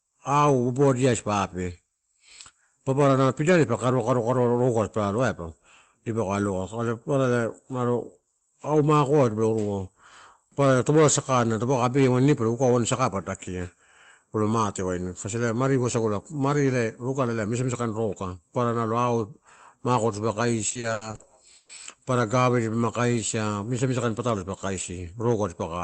auboboa diaisa dipa be. Papara pidani dipa o karoa-karoa-karoa lago roga dipa alo aiba aka dipaukai alo. Are papara umano au makoai papara torola sakai taupe kai abeia ela wain ine palo ukau wain saka pa dakia palo mate waini kasi elai mari rogala ela misamisa roga papara nalo au, mako dipa kaisia, papara gave dipa ama kaisia, misamisa kain patalo dipa kaisi rogo dipaka